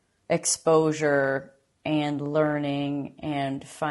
exposure and learning and